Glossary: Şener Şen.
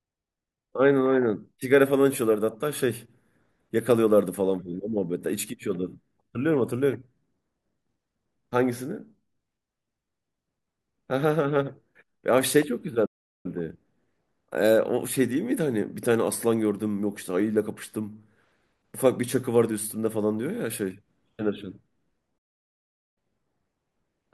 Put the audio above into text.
Aynen aynen. Sigara falan içiyorlardı hatta şey. Yakalıyorlardı falan filan o muhabbette. İçki içiyordu. Hatırlıyorum hatırlıyorum. Hangisini? Ha, ha, ha, ha. Ya şey çok güzeldi. Ee, o şey değil miydi hani bir tane aslan gördüm yok işte ayıyla kapıştım. Ufak bir çakı vardı üstümde falan diyor ya şey. Şener Şen.